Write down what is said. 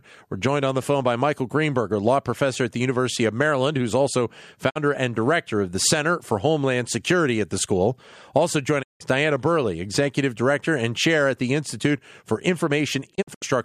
We're joined on the phone by Michael Greenberger, law professor at the University of Maryland, who's also founder and director of the Center for Homeland Security at the school. Also joining Diana Burley, executive director and chair at the Institute for Information Infrastructure